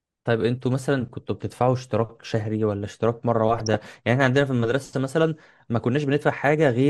طيب انتوا مثلا كنتوا بتدفعوا اشتراك شهري ولا اشتراك مرة واحدة يعني احنا عندنا في المدرسة مثلا ما كناش بندفع حاجة غير